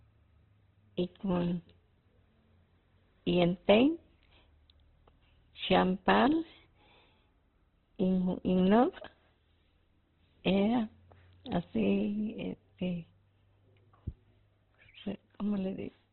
y co yanten chanpal inju innok' era asi como le